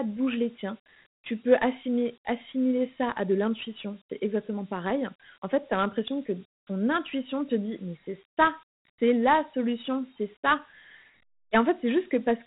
d'où je les tiens. Tu peux assimiler, assimiler ça à de l'intuition, c'est exactement pareil. En fait, tu as l'impression que ton intuition te dit, mais c'est ça, c'est la solution, c'est ça. Et en fait, c'est juste que parce